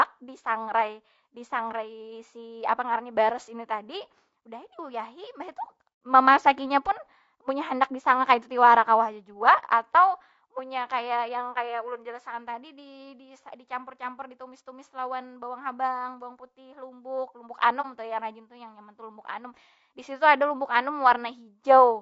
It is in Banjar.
disangrai. Disangrai si apa namanya baras ini tadi, udah ai diuyahi. Mbah itu memasakinya pun munnya handak disanga kaytu wara, kawa haja jua. Atau munnya kaya yang kaya ulun jelas akan tadi di- dicampur campur, ditumis- tumis, lawan bawang habang, bawang putih, lumbuk, lumbuk anum tu yang rajin tu, yang nyaman tu lumbu anum. Di situ ada lumbuk anum wrna hijau,